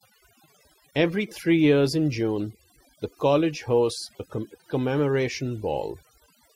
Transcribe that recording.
Every three years in June, the college hosts a commemoration ball.